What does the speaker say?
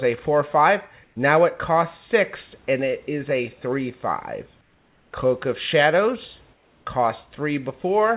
a four five. Now it costs six and it is a three five. Cloak of Shadows cost three before.